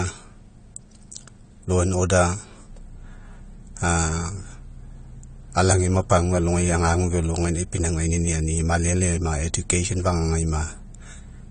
ala'afgeoma pagua alogai agu velo, gainai pinaugai niniani'i, malele ma, fagagai ma,